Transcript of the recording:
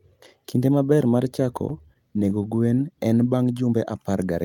Kinde maber mar chako nego gwen en bang' jumbe apar